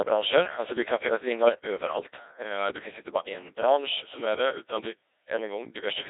branscher. Alltså det kan finnas vinnare överallt. Eh, det finns inte bara en bransch som är det, utan det, än en gång, diversifiering